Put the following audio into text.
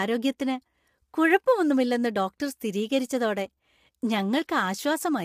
ആരോഗ്യത്തിന് കുഴപ്പമൊന്നുമില്ലെന്ന് ഡോക്ടർ സ്ഥിരീകരിച്ചതോടെ ഞങ്ങൾക്ക് ആശ്വാസമായി.